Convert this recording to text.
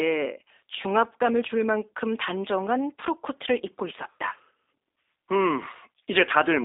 중압감을 줄 만큼 단정한 프로코트를 입고 있었다. 음, 이제 다들